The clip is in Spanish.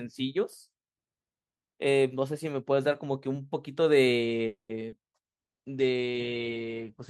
sencillos. Eh, no sé si me puedes dar como que un poquito de de ¿cómo se